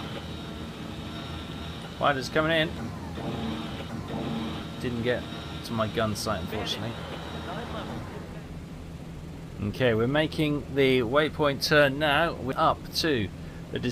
Fighters coming in. Didn't get to my gun sight, unfortunately. Okay, we're making the waypoint turn now. We're up to the